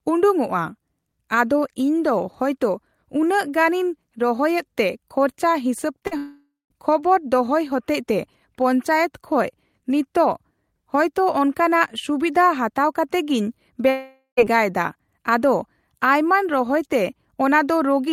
ᱩᱰᱩᱝᱚᱜᱼᱟ ᱾ ᱟᱫᱚ ᱤᱧᱫᱚ ᱦᱳᱭᱛᱳ ᱩᱱᱟᱹᱜ ᱜᱟᱱᱮᱧ ᱨᱚᱦᱚᱭ ᱮᱛ ᱛᱮ ᱠᱷᱚᱨᱪᱟᱹ ᱦᱤᱥᱟᱹᱵ ᱛᱮᱦᱚ ᱠᱷᱚᱵᱚᱨ ᱫᱚᱦᱚᱭ ᱦᱚᱛᱮᱡᱛᱮ ᱯᱚᱧᱪᱟᱭᱮᱛ ᱠᱷᱚᱡ ᱱᱛᱚᱜ ᱦᱳᱭᱛᱳ ᱚᱱᱠᱟᱱᱟᱜ ᱥᱩᱵᱤᱫᱷ ᱦᱟᱛᱟᱣ ᱠᱟᱛᱮ ᱜᱤᱧ ᱞᱮᱜᱟᱭ ᱫᱟ ᱾ ᱟᱫᱚ ᱟᱭᱢᱟᱹᱧ ᱨᱚᱦᱚᱭ ᱛᱮ ᱚᱱᱟ ᱫᱚ ᱨᱳᱜᱤᱧ